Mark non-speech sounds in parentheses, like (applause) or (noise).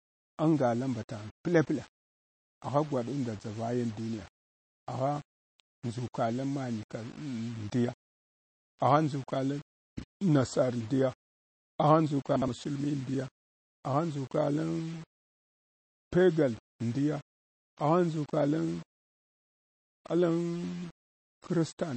anga la mbatang ala pla agha gwadunda dʒavayon duniya agha ndzuka lan manye ka ndiya, agha nduka lan (hesitation) nasar ndiya, agha ndguka masalmi ndiya agha ndʒukalan pegal ndiya, agha ndzukalan alan kristan